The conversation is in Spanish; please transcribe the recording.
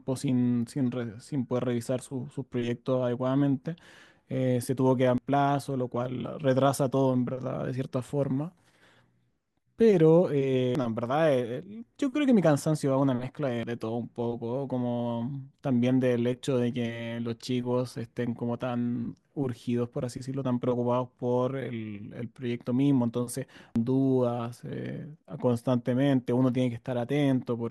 sin, sin, re- sin poder revisar su- sus proyectos adecuadamente, eh, se tuvo que ampliar plazo, lo cual retrasa todo en verdad, de cierta forma. Pero eh, bueno, en verdad, eh, yo creo que mi cansancio va a una mezcla de, de todo un poco, como también del hecho de que los chicos estén como tan urgidos, por así decirlo, tan preocupados por el, el proyecto mismo, entonces dudas eh, constantemente, uno tiene que estar atento